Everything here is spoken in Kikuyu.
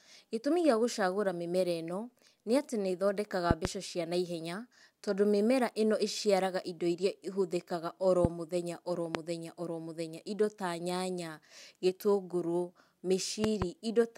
Gĩtũmi gĩa gũcagũra mĩmera ĩno, nĩ atĩ nĩ ĩthondekaga mbeca cia naihenya tondũ mĩmera ĩno ĩciaraga indo iria ihũthĩkaga oro mũthenya oro mũthenya oro mũthenya. Indo ta nyanya, gĩtũngũrũ, mĩciri, indo